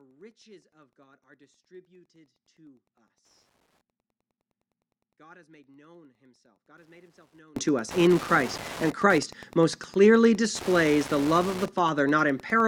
riches of God are distributed to us. God has made known himself. God has made himself known to us in Christ. And Christ most clearly displays the love of the Father not in